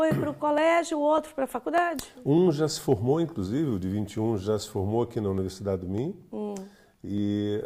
para o colégio, o outro para a faculdade? Um já se formou, inclusive, o de 21 já se formou aqui na Universidade do Minho hum. e